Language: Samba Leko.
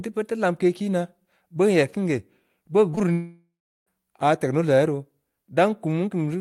teu pat nda lamke kii naa. beuno n’eg beun ge, beuno guru aah technology aah ye ruu. dan nkum